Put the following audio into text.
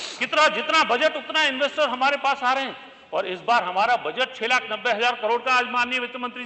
कितना जितना बजट उतना इन्वेस्टर हमारे पास आ रहे हैं और इस बार हमारा बजट छह लाख नब्बे हजार करोड़ का आज माननीय वित्त मंत्री